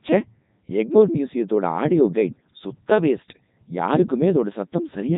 ச்சே! எக்மோர் மியூசியத்தோட audio guide சுத்த வேஸ்ட், யாருக்குமே அதோட சத்தம் சரியா